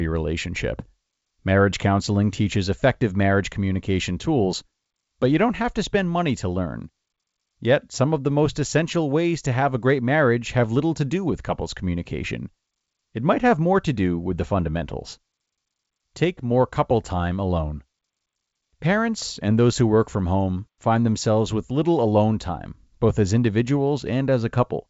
relationship. Marriage counseling teaches effective marriage communication tools, but you don't have to spend money to learn. Yet, some of the most essential ways to have a great marriage have little to do with couples communication. It might have more to do with the fundamentals. Take more couple time alone. Parents and those who work from home find themselves with little alone time, both as individuals and as a couple.